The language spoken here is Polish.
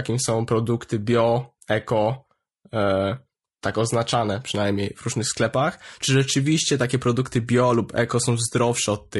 jakim są produkty bio, eko, e, tak oznaczane przynajmniej w różnych sklepach. Czy rzeczywiście takie produkty bio lub eko są zdrowsze od